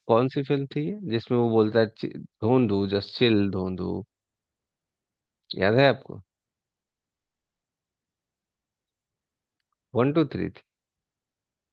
कौन सी फिल्म थी ये जिसमें वो बोलता है "चि- धोंधू जस्ट चिल धोंधू याद है आपको वन टू थ्री थी